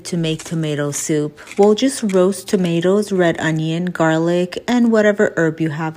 to make tomato soup? Well, just roast tomatoes, red onion, garlic, and whatever herb you have